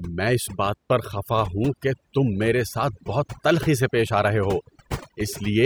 میں اس بات پر خفا ہوں کہ تم میرے ساتھ بہت تلخی سے پیش آ رہے ہو، اس لیے